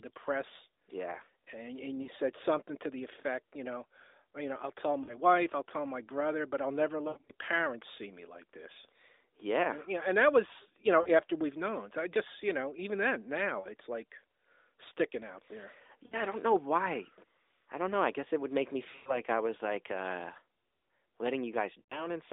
depressed. Yeah and, and said something to the effect, you know, you know, I'll tell my wife, I'll tell my brother, but I'll never let my parents see me like this. Yeah. And, you know, and that was, you know, after we've known. So I just, you know, even then, now it's like sticking out there. Yeah, I don't know why. I don't know. I guess it would make me feel like I was like uh, letting you guys down in some